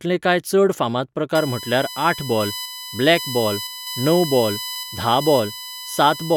कांय चड फामाद प्रकार म्हटल्यार आठ बॉल, ब्लॅक बॉल, णव बॉल, धा बॉल, सात